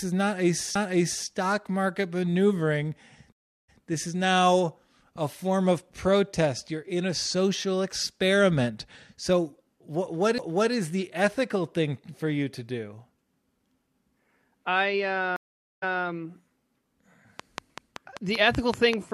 is not a stock market maneuvering. This is now a form of protest. You're in a social experiment. So what what is the ethical thing for you to do? I um the ethical thing for me to do